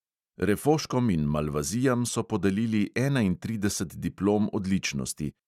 Refoškom in malvazijam so podelili enaintrideset diplom odličnosti.